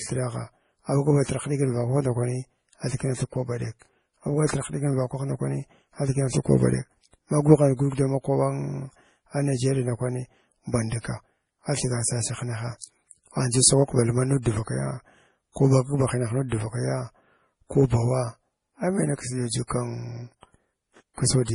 thiragha aɓagu thiragh ba həɗikin vakwah ndakwani athikna thig kwaɓ baɗek magh ɓa ba thir hyaɗikan vakwah ndakwani athkni thig kwaɓ ba ɗek. Ma gwighant ghwig da ma kwaɓa anagerie nda kwani uh mba nduukah athigana sas da hənehaa a andʒuu sagwak ba alman mudi divakava ko vulag vulg nud ki hənehc dvakavi ko bawaa ay mai nikis juu kin kin ksandiya